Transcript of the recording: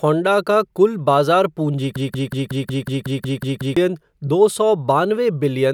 Honda का कुल बाजार पूँजीकरण ट्रिलियन दो सौ बानवे बिलियन